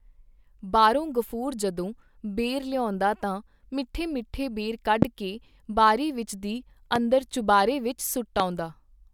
ਬਾਹਰੋਂ ਗ਼ਫੂਰ ਜਦੋਂ ਬੇਰ ਲਿਆਉਂਦਾ ਤਾਂ ਮਿੱਠੇ ਮਿੱਠੇ ਬੇਰ ਕੱਢ ਕੇ ਬਾਰੀ ਵਿੱਚ ਦੀ ਅੰਦਰ ਚੁਬਾਰੇ ਵਿੱਚ ਸੁੱਟ ਆਉਂਦਾ.